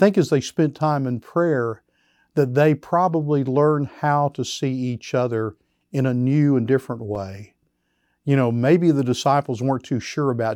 think as they spent time in prayer, that they probably learned how to see each other in a new and different way. You know, maybe the disciples weren't too sure about